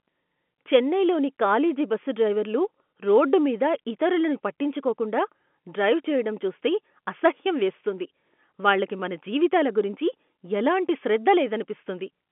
చెన్నైలోని college bus డ్రైవర్లు road మీద ఇతరులని పట్టించుకోకుండా డ్రైవ్ చేయడం చూస్తే అసహ్యం వేస్తుంది. వాళ్ళకి మన జీవితాల గురించి ఎలాంటి శ్రద్ధ లేదనిపిస్తుంది.